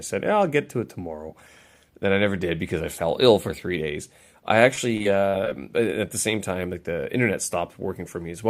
said, eh, I'll get to it tomorrow? That I never did because I fell ill for three days. I actually uh, at the same time like the internet stopped working for me as